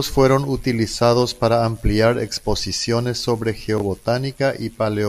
fueron utilizados para ampliar exposiciones sobre geobotánica y